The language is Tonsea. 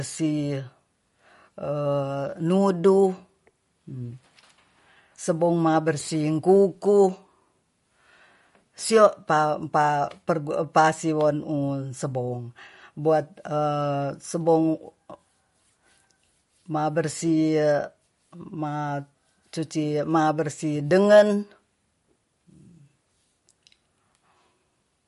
mabersi nudu sebong mabersih kuku sio pa pa pasi won u sebong buat mabersih dengen